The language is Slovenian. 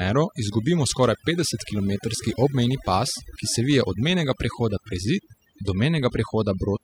primeru izgubimo skoraj petdesetkilometrski obmejni pas, ki se vije od mejnega prehoda Prezid do mejnega prehoda Brod